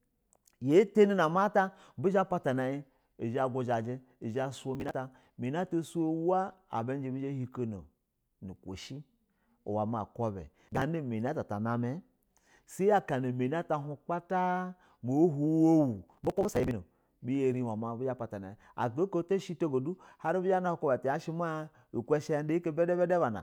yatanɛ na mɛ bizha ba patana ɛ. Ya guzhaji, mami ata suwa wa abujɛ bɛzha hin koo nuku shɛ ganana manɛ ata ta namɛ samɛ aka na manɛ ata hin manɛ kpala mohuwu bu ku bɛ shɛ ya ma ni o bɛ irɛ uwo ma harɛ bɛ zha buna kubaya tumani ma